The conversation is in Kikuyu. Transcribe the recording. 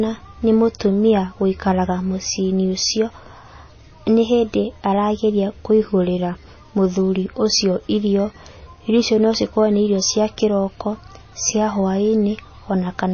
nĩ mũtũmia ũikaraga mũciĩ-inĩ ũcio. Nĩ hĩndĩ arageria kũihũrira mũthuri ũcio irio. Irio icio no cikorwo nĩ cia kĩroko, cia hũainĩ, ona kana